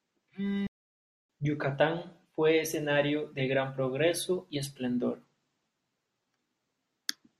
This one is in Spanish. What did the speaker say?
Yucatán fue escenario de gran progreso y esplendor.